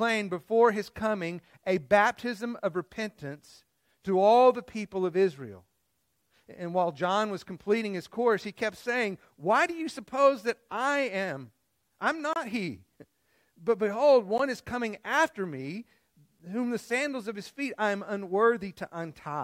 proclaimed before his coming a baptism of repentance to all the people of Israel. And while John was completing his course, he kept saying, Why do you suppose that I am? I'm not he. But behold, one is coming after me, whom the sandals of his feet I am unworthy to untie